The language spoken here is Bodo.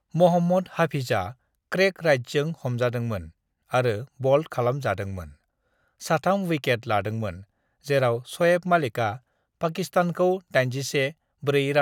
"महम्मद हफीजा क्रेग राइटजों हमजादोंमोन आरो बल्ड खालाम जादोंमोन, साथाम विकेट लादोंमोन, जेराव शएब मालिका पाकिस्तानखौ 81-4